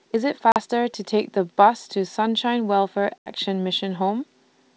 IS IT faster to Take The Bus to Sunshine Welfare Action Mission Home